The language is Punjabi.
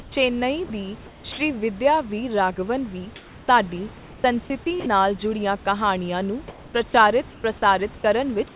ਚੇਨੱਈ ਦੀ ਸ਼੍ਰੀਵਿੱਦਿਆ ਵੀਰ ਰਾਘਵਨ ਵੀ ਸਾਡੀ ਸੰਸਿਤੀ ਨਾਲ ਜੁੜੀਆਂ ਕਹਾਣੀਆਂ ਨੂੰ ਪ੍ਰਚਾਰਿਤ, ਪ੍ਰਸਾਰਿਤ ਕਰਨ ਵਿੱਚ